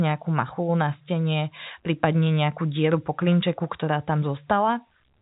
nejakú machulu na stene, prípadne nejakú dieru po klinčeku, ktorá tam zostala.